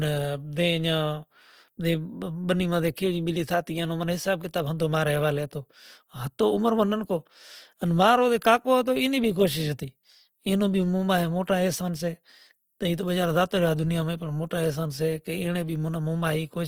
بےاینجا دی بنی مادے کھے بیجی ساتھیانوں حساب کتاب ھتو مارا ھوالے ھتو ھا تو عمر منن کو انے وارو دے کاکو ھتو اینی بھی کوشش ھتی اینو بھی موں ماھے موٹا احسان سہ تو اے تو بیچارا جاتا رہیا دنیا میں موٹا احسان سہ کہ اینڑے بھی موں ماری